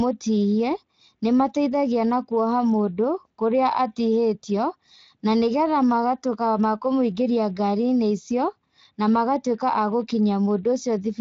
mũtihie, nĩmateithagia na kuoha mũndũ kũrĩa atihĩtio, nanĩgetha magatuĩka ma kũmũingĩria ngari-inĩ icio, na magatuĩka agũkinyia mũndũ ũcio